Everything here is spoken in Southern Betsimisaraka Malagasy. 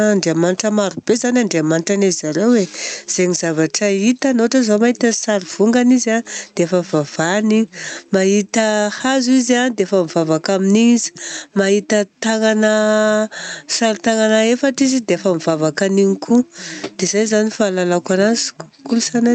amin'Andriamanitra maro be izany ny andriamanitra anarizareo e. Zegny zavatra hitany ohatra izao mahita sary vongana izy a, dia efa ivavahany igny. Mahita hazo izy a, dia efa mivavaka amin'igny izy. Mahita tagnana sari-tagnana efatra izy dia efa mivavaka an'igny koa. Dia izay izany ny fahalalako azy ny kolontsainan'ny